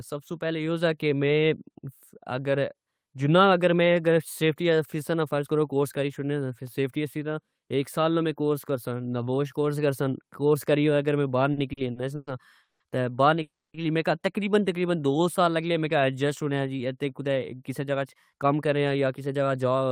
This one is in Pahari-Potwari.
سب سو پہلے یو سا کہ میں اگر جنا فرض کرو کہ میں اگر سیفٹی آفیسر نا کورس کری شورنا نا سیفٹی آفیس نا اک سال نا میں کورس کرسا.ناوش کورس کرسا کورس کریاگر میں بر نکلی جانا بار نکلی میں تقریبن تقریبن دو سال اگلے می ایڈجسٹ ہونیو جی کسہ جگہ کم کرہ یا کسہ جگہ